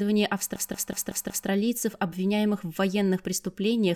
австралийцев, обвиняемых в военных преступлениях,